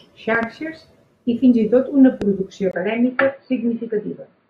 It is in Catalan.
xarxes i fins i tot una producció acadèmica significativa.